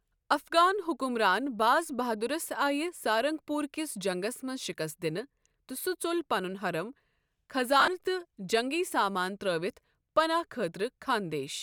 افغان حکمران باز بہادرس آیہٕ سارنگپور کِس جنگس منٛز شکست دِنہٕ تہٕ سُہ ژول پنُن حرم، خزانہٕ تہٕ جنگی سامان ترٲوِتھ پناہ خٲطرٕ خاندیش۔